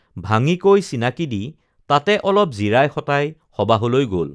ভাঙি কৈ চিনাকী দি তাতে অলপ জিৰাই শঁতাই সবাহলৈ গল